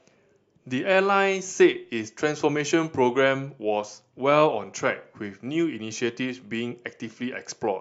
the airline said its transformation programme was well on track with new initiatives being actively explored